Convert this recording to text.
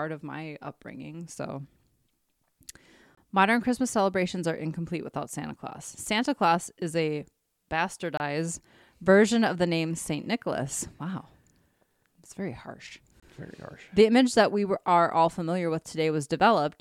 of my upbringing. So, modern Christmas celebrations are incomplete without Santa Claus. Santa Claus is a bastardized version of the name Saint Nicholas. Wow, it's very harsh. Very harsh. The image that we were, are all familiar with today was developed,